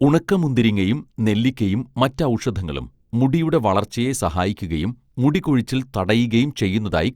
ഉണക്കമുന്തിരിങ്ങയും നെല്ലിക്കയും മറ്റ് ഔഷധങ്ങളും മുടിയുടെ വളർച്ചയെ സഹായിക്കുകയും മുടികൊഴിച്ചിൽ തടയുകയും ചെയ്യുന്നതായിക്കാണുന്നു